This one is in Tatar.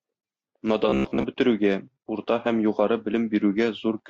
Наданлыкны бетерүгә, урта һәм югары белем бирүгә зур